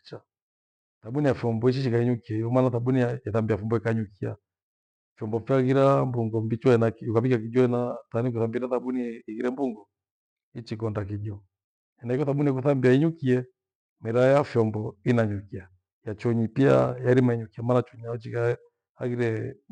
kichaa. Thabuni ya vyombo ichishigha inyukie hiyo maana thabuni ya- ethambia vyombo ikanyukia, vyombo vyaighira mbongo mbichwa ena kio. Ukavika kijo ena taani kurambika thabuni ya ire mbumbo ichikonda kijo. Henaicho thabuni ya kuthambia inyukie mira ya vyombo inanyukia, ya chooni pia yairima inyukia maana chooni nauchighae haghire